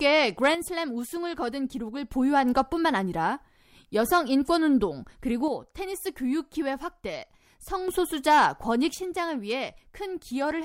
그랜슬램 우승을 거둔 기록을 보유한 것 뿐만 아니라 여성 인권 운동, 그리고 테니스 교육 기회 확대, 성소수자 권익 신장을 위해 큰 기여를